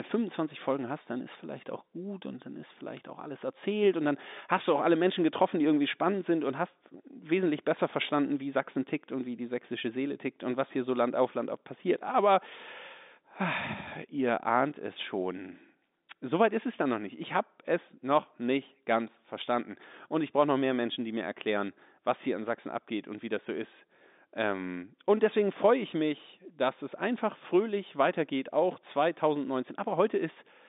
25 Folgen hast, dann ist vielleicht auch gut und dann ist vielleicht auch alles erzählt und dann hast du auch alle Menschen getroffen, die irgendwie spannend sind und hast wesentlich besser verstanden, wie Sachsen tickt und wie die sächsische Seele tickt und was hier so Land auf Land auf passiert. Aber ah, ihr ahnt es schon. Soweit ist es dann noch nicht. Ich habe es noch nicht ganz verstanden. Und ich brauche noch mehr Menschen, die mir erklären, was hier in Sachsen abgeht und wie das so ist. Ähm, und deswegen freue ich mich, dass es einfach fröhlich weitergeht, auch 2019. Aber heute ist